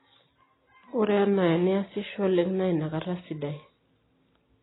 ore enaa eniasisho oleng naa inakata sidai